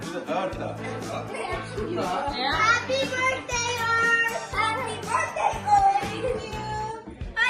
the